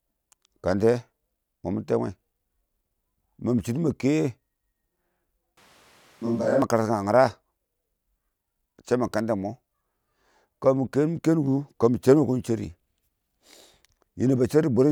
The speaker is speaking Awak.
kəntɪ yɛ mɔ mɪ tɛɛmwɛ ma lang shɪdɔ ma kɛ mɔ bare ma kəkkək a rɔdda shɛ ma kəntɪn mɔ kəmɪ kɛm mɪ kɛmkʊ mɪ shʊrɪm kʊ kʊn iɪng shʊrs ninəng ba shʊr dɪ bwərən